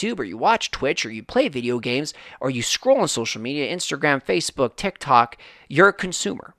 or you watch Twitch or you play video games or you scroll on social media, Instagram, Facebook, TikTok, you're a consumer.